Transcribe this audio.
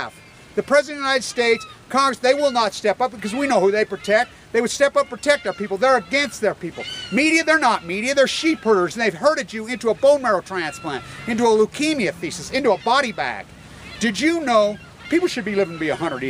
The President of the United States, Congress, they will not step up because we know who they protect. They would step up, protect our people. They're against their people. Media, they're not media. They're sheep herders, and they've herded you into a bone marrow transplant, into a leukemia thesis, into a body bag. Did you know people should be living to be 100